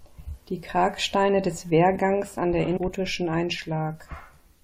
Die Kragsteine des Wehrgangs an der gotischen Einschlag.